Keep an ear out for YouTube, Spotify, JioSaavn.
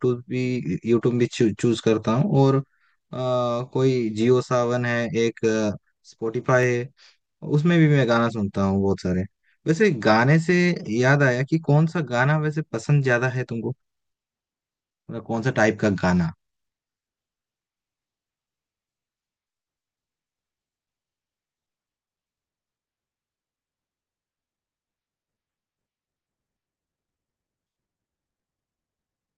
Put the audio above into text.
YouTube भी YouTube भी choose करता हूँ और अ, कोई जियो सावन है एक स्पॉटिफाई है उसमें भी मैं गाना सुनता हूँ बहुत सारे वैसे गाने से याद आया कि कौन सा गाना वैसे पसंद ज्यादा है तुमको मतलब कौन सा टाइप का गाना